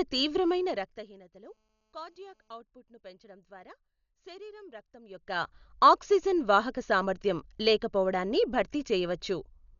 తీవ్రమైన రక్తహీనతలో, కార్డియాక్ అవుట్పుట్ను పెంచడం ద్వారా శరీరం రక్తం యొక్క ఆక్సిజన్ వాహక సామర్థ్యం లేకపోవడాన్ని భర్తీ చేయవచ్చు.